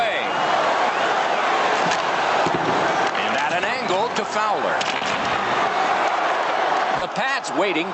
away. And at an angle to Fowler. The Pats waiting